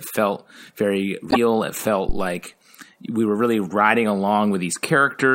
felt very real. It felt like we were really riding along with these characters.